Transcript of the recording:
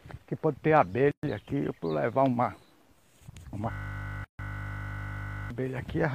que pode ter abelha aqui, eu vou levar uma, uma abelhas aqui é